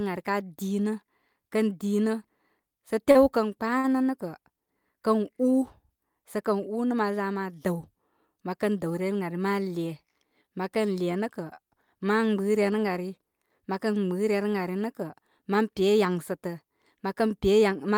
ən ari kaa dii nə. kən dii nə, sə tew kən kpanə' kə' kən uu. Sə kən uu nə, ma za ma dəw. Mə kən dəw ryer ən ari ma le. Mə kən le nə kə ma' bə'ə' ryer ə ari. Mə kən bə'ə ryer ən ari nə' kə ma pe yaāsə tə'. Mə kən pe yaā ma